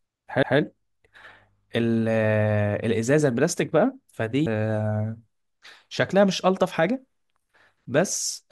حلو ال- آه، الازازه البلاستيك بقى فديت آه شكلها مش الطف حاجه بس